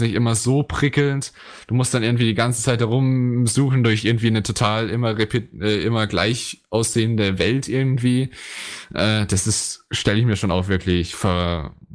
nicht immer so prickelnd. Du musst dann irgendwie die ganze Zeit herumsuchen durch irgendwie eine total immer, äh, immer gleich aussehende Welt irgendwie. Äh, das ist, stelle ich mir schon auch wirklich für